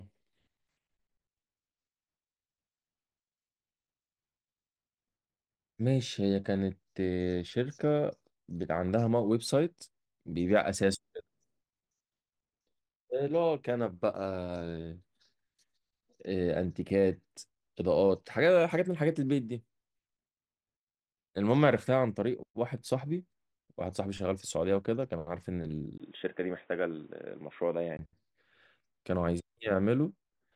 ماشي هي كانت آه، شركة بت- عندها مو- ويب سايت بيبيع أساس آه، اللي هو كنب بقى آه، آه، أنتيكات إضاءات حاجات حاجات من حاجات البيت دي المهم عرفتها عن طريق واحد صاحبي واحد صاحبي شغال في السعودية وكده كان عارف إن الشركة دي محتاجة المشروع ده يعني كانوا عايزين يعملوا